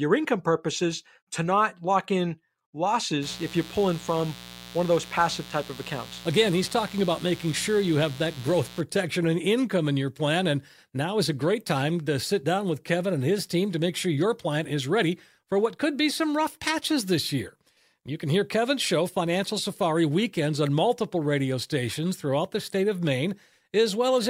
your income purposes to not lock in losses if you're pulling from one of those passive type of accounts. Again, he's talking about making sure you have that growth protection and income in your plan. And now is a great time to sit down with Kevin and his team to make sure your plan is ready for what could be some rough patches this year. You can hear Kevin's show, Financial Safari Weekends, on multiple radio stations throughout the state of Maine, as well as